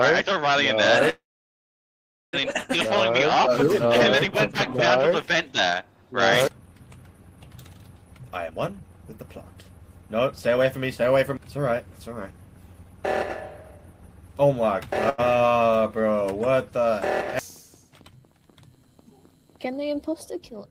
I saw Riley no, in there, and then he was following me up, and then he went back down to the vent there. Right. I am one with the plot. No, stay away from me. Stay away from. It's all right. It's all right. Oh my god, bro! What the? Can the imposter kill